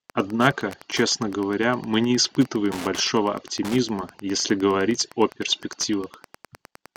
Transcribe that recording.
Однако, честно говоря, мы не испытываем большого оптимизма, если говорить о перспективах.